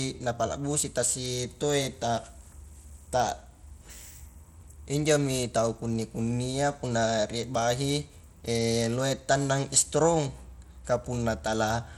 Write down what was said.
tasitoe ta ta injomi tau kunni kunnia punna rie bahi lohe tannang i strong, ka punna tala